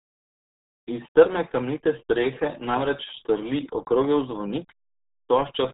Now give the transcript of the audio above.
Iz strme kamnite strehe namreč štrli okrogel zvonik s stožčasto